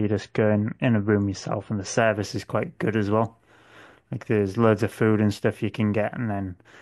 you just go in, in a room yourself, and the service is quite good as well. Like there's loads of food and stuff you can get, and then